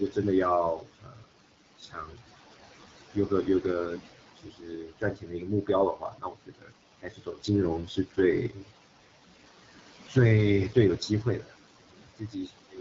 果真的要呃想有个有个就是赚钱的一个目标的话，那我觉得还是走金融是最最最有机会的。对，我自己是